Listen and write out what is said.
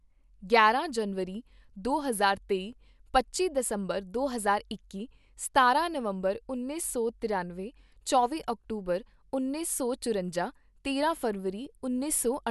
ਗਿਆਰਾਂ ਜਨਵਰੀ ਦੋ ਹਜ਼ਾਰ ਤੇਈ ਪੱਚੀ ਦਸੰਬਰ ਦੋ ਹਜ਼ਾਰ ਇੱਕੀ ਸਤਾਰਾਂ ਨਵੰਬਰ ਉੱਨੀ ਸੌ ਤ੍ਰਿਆਨਵੇਂ ਚੌਵੀ ਅਕਤੂਬਰ ਉੱਨੀ ਸੌ ਚੁਰੰਜਾ ਤੇਰਾਂ ਫ਼ਰਵਰੀ ਉੱਨੀ ਸੌ